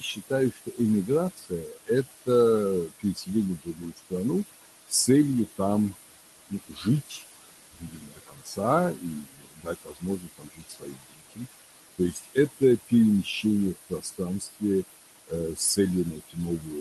считаю, что эмиграция – это переселение в другую страну с целью там ну, жить, видимо, до конца и дать возможность там жить своим детям. То есть это перемещение в пространстве э, с целью найти новую родину.